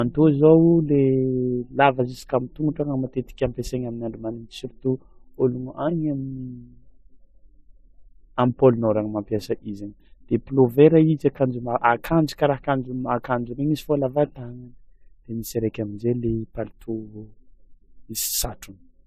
manteau zao le lava juska am'tongotra raha matetiky ampiasaigny amin'ny andro manintsy surtout ôlogno any amin'ny am'pôle nord agny mampiasa i zainy de pullover izy akanjo ma- akanjo karaha akanjo ma- akanjo regny izy fao lava tàgnana de misy araiky amin-jay le palitao misy satrony.